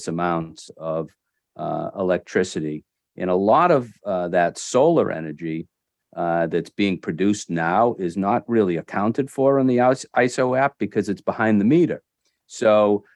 amounts of uh, electricity, and a lot of uh, that solar energy uh, that's being produced now is not really accounted for in the ISO app because it's behind the meter. So,